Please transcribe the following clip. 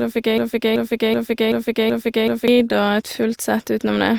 da fikk jeg hybrid og et fullt sett utenom det.